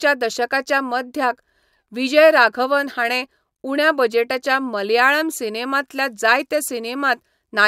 दशकाच्या मध्याक विजयराघवन हाणें उण्या बजेटाच्या मलयाळम सिनेमांतल्या जायत्या सिनेमांत